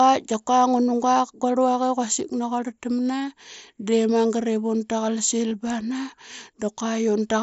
gnaitk da qua ngn guak. Guarlvqa iquasik naquarl tamna de mangt ivun taqlsil bana da una